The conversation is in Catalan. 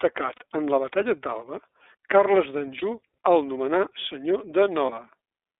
destacat en la Batalla d'Alba, Carles d'Anjou el nomenà senyor de Nola.